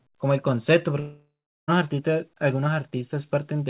Como el concepto, porque algunos artistas, algunos artistas parten